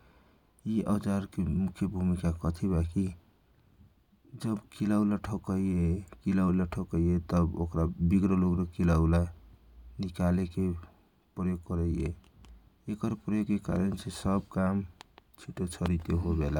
यि औजार के मुख्य भूमिका क थी बाकी जब किला उला ठोके जाला तव कौनो किला विग्रेला तव ओकरा सिधा करेके तथा निकाले के काम हतौरा करेला एकरा प्रयोग छे काम छोटो सरीतो होवेला